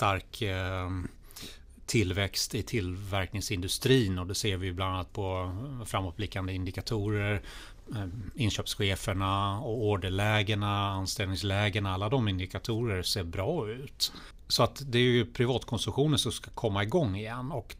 stark ehm, tillväxt i tillverkningsindustrin och det ser vi bland annat på framåtblickande indikatorer Eh, inköpscheferna och orderlägena, anställningslägena, alla de indikatorer ser bra ut. Så att det är ju privatkonsumtionen som ska komma igång igen och